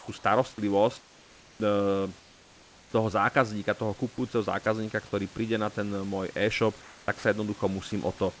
tú starostlivosť e- toho zákazníka, toho kupujúceho zákazníka, ktorý príde na ten môj e-shop, tak sa jednoducho musím o to